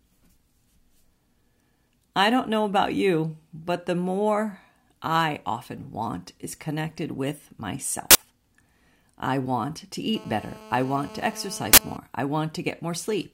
I don't know about you, but the more I often want is connected with myself. I want to eat better. I want to exercise more. I want to get more sleep.